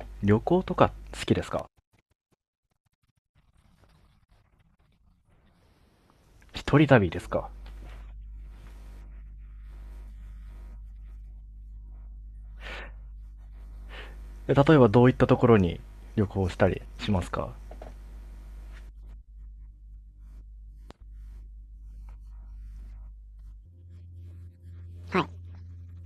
旅行とか好きですか一人旅ですかえ例えばどういったところに旅行したりしますかはい。